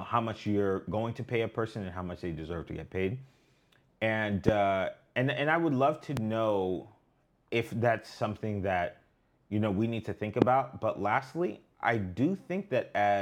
how much you're going to pay a person and how much they deserve to get paid. And uh, and and I would love to know if that's something that you know we need to think about. But lastly, I do think that as